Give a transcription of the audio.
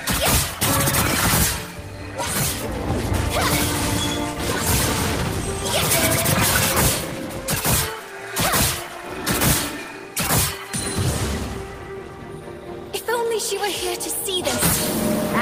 wish you were here to see this.